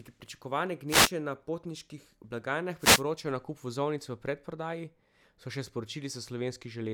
pričakovane gneče na potniških blagajnah priporočajo nakup vozovnic v predprodaji, so še sporočili s Slovenskih